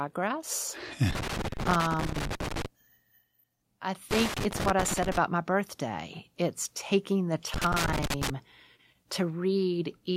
progress. um, I think it's what I said about my birthday. It's taking the time to read